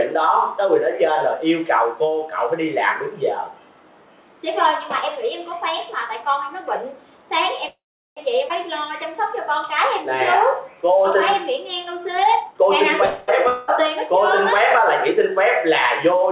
định đó đó quy định ở trên rồi yêu cầu cô cậu phải đi làm đúng giờ sếp ơi nhưng mà em nghĩ em có phép mà tại con em nó bệnh sáng em vậy em phải lo chăm sóc cho con cái em nè, cô không xin... phải em nghỉ ngang đâu sếp cô Ngày xin phép á cô xin phép á là chỉ xin phép là vô